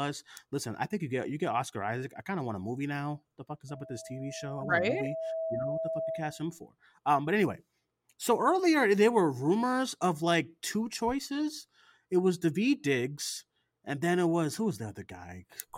Plus. Listen, I think you get you get Oscar Isaac. I kind of want a movie now. The fuck is up with this TV show? right? You know what the fuck you cast him for? Um, but anyway, so earlier there were rumors of like two choices. It was Daveed Diggs, and then it was who was the other guy?